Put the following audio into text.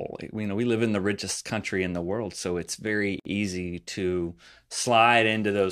You know, we live in the richest country in the world, so it's very easy to slide into those